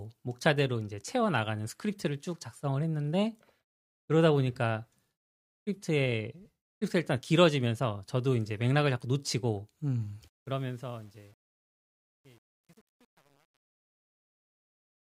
목차대로 이제 채워 나가는 스크립트를 쭉 작성을 했는데 그러다 보니까 스크립트에 스크립트 일단 길어지면서 저도 이제 맥락을 자꾸 놓치고 음. 그러면서 이제 예, 계속 스크립트 작업만 할 수 없으니까 제가 일하다가 또 잠깐